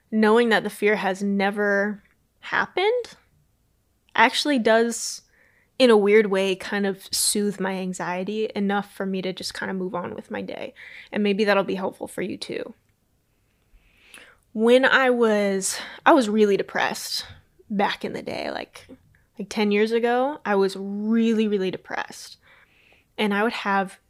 knowing that the fear has never happened actually does in a weird way kind of soothe my anxiety enough for me to just kind of move on with my day. And maybe that'll be helpful for you too. When I was I was really depressed back in the day, like like 10 years ago, I was really really depressed. And I would have